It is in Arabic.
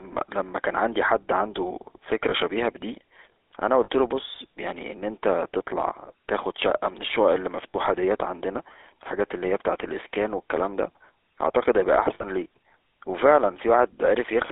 لما لما كان عندي حد عنده فكرة شبيهة بدي انا قلت له بص يعني ان انت تطلع تاخد شقه من الشقق اللي مفتوحه ديت عندنا الحاجات اللي هي بتاعه الاسكان والكلام ده اعتقد هيبقى احسن ليك وفعلا في واحد عرف